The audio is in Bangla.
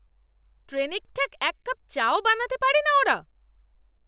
ট্রেনে ঠিকঠাক এক কাপ চা ও বানাতে পারেনা ওরা